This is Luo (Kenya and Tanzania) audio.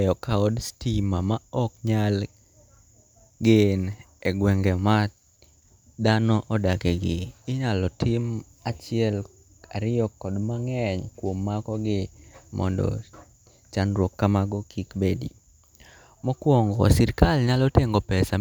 kaod stima ma ok nyal gen e gwenge ma dhano odakegi. Inyalo tim achiel ariyo kod mang'eny kuom mago gi mondo chandruok ka mago kik bedi. Mokwongo sirkal nyalo tengo pesa